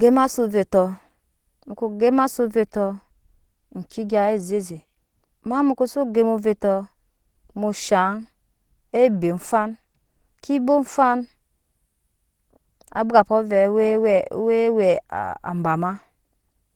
gema sit ovetɔ muko gema sit ovetɔ enke gya ezeze amma muko ze gema sit ovetɔ mushaŋ ebe ofan ki be. ofaŋ abwapɔ vɛɛ we vɛɛ we ebama